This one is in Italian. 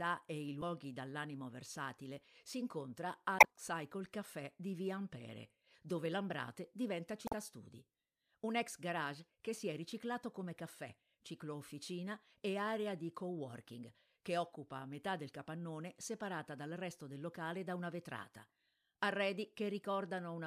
e i luoghi dall'animo versatile si incontra all'Upcycle Café di Via Ampere, dove Lambrate diventa città studi. Un ex garage che si è riciclato come caffè, ciclofficina e area di co-working, che occupa metà del capannone separata dal resto del locale da una vetrata, arredi che ricordano una